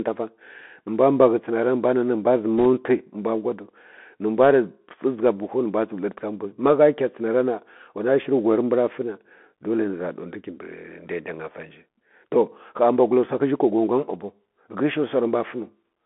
ta fa ni mbw mba ghə tsina ra mbw zəma twi mbw gwada wa ni mbw rə fi dʒiga buhu ni mbw tsəw lərətəkə mbw ma gha keh tsina ra na wana shir whai rə mbw ra fi na dale ni za ɗa ndw kibə daidang va nji to ha mbwgula wsa ghə zhi kwa gogwang ma bow ghə shinu wsi rə mbw fi nu